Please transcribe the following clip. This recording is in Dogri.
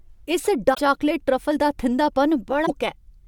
इस चाकलेट ट्रफल दा थिंधापन बड़ा सम्मोहक ऐ।